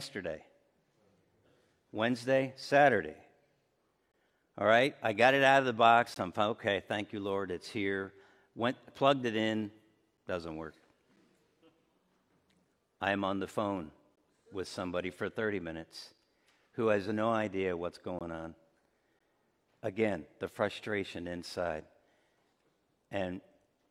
yesterday, Wednesday, Saturday. All right, I got it out of the box. I'm okay. Thank you, Lord. It's here. Went plugged it in. Doesn't work. I am on the phone with somebody for 30 minutes who has no idea what's going on. Again, the frustration inside. And